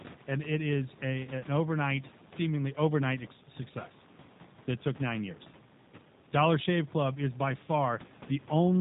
And it is a an overnight, seemingly overnight ex- success that took nine years. Dollar Shave Club is by far the only